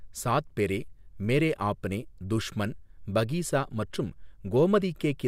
சாத் பெரே, மேரே ஆப்னே, துஷ்மன், பகீசா மற்றும் கோமதி கே